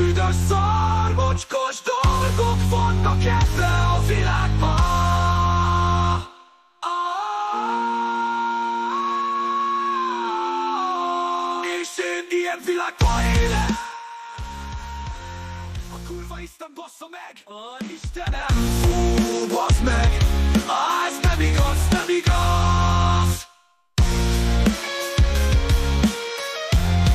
Olyan szarmocskos dolgok vannak ebben a világban ah. ilyen világban élek A kurva Isten bassza meg, a Istenem